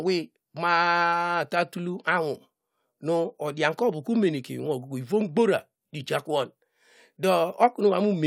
owiy ma- a- tatul anwun nu odianke ovuka umenekeinwino ivomgbora ijiakuwon do oknu wo aso mo